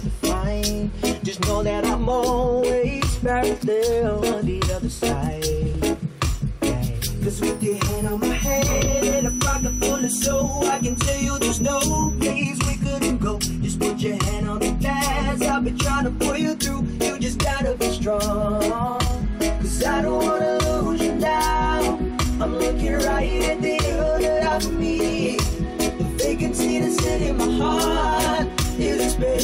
to find. Just know that I'm always back there on the other side. Cause with your hand on my head and a pocket full of soul, I can tell you there's no trying to pull you through. You just gotta be strong. Cause I don't wanna lose you now. I'm looking right at the hill that I will meet. The vacancy that's in my heart is a